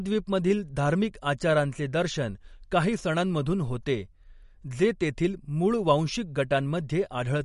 लक्षद्वीपमधील धार्मिक आचारांचे दर्शन काही सणांमधून होते, जे तेथील मूळ वांशिक गटांमध्ये आढळतात.